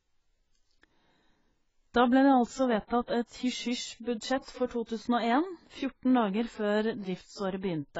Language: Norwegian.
Da ble det altså vedtatt et hysj-hysj-budsjett for 2001 , 14 dager før driftsåret begynte.